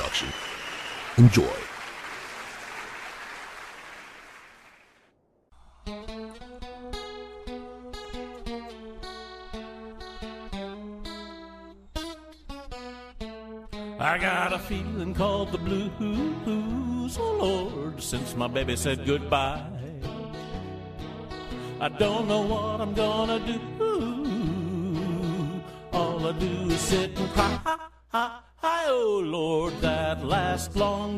Production. Enjoy. I got a feeling called the blues, oh Lord, since my baby said goodbye. I don't know what I'm gonna do. All I do is sit and cry. Hi, hi, oh Lord, that last long